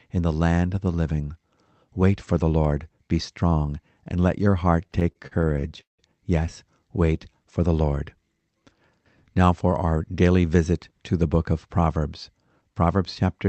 in the land of the living. Wait for the Lord, be strong, and let your heart take courage. Yes, wait for the Lord. Now for our daily visit to the book of Proverbs, Proverbs chapter